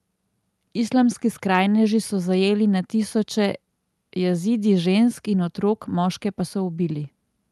Islamski skrajneži so zajeli na tisoče Jazidi žensk in otrok, moške pa so ubili.